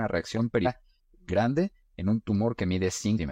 reacción perióstica grande en un tumor que mide 5